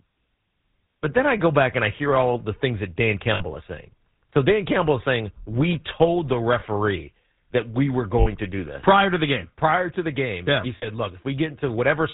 but then I go back and I hear all the things that Dan Campbell is saying. So Dan Campbell is saying, We told the referee that we were going to do this. Prior to the game. Prior to the game. Yeah. He said, Look, if we get into whatever